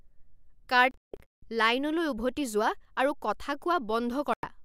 কাৰ্তিক! লাইনলৈ উভতি যোৱা আৰু কথা কোৱা বন্ধ কৰা।